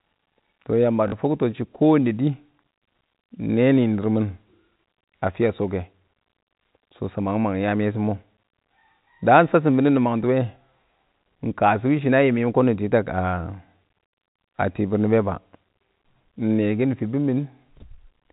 Tɔ Yamba dɪ fʊkto shɪ kɔ wannɛ dɪ nɛɛ nɪɪn dɪrr mɪn a fɪya shɔ kɛ, shɔ sha mangɪm mangɪm yaam yɛ mɔ, daan shasshɪm bɪ nɪ, nɪ mangtɔ wɛ ɪng ka shɔ wɪ shɪ na yɪm yɪm kɔn nɪ tɪtɔ a tɪbɪr nɪbɔ kɛ ba. ɪng nɛ kɪn fɪbɪn mɪn